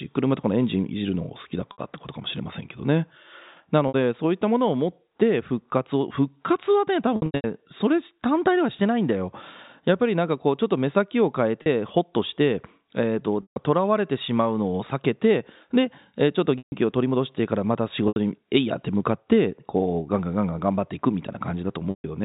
し、車とかのエンジンいじるのも好きだからってことかもしれませんけどね。なので、そういったものを持って復活を、復活はね、多分ね、それ単体ではしてないんだよ。やっぱりなんかこう、ちょっと目先を変えて、ホッとして、えっ、ー、と、なか囚われてしまうのを避けて、で、えー、ちょっと元気を取り戻してからまた仕事に、えいやって向かって、こう、ガンガンガンガン頑張っていくみたいな感じだと思けど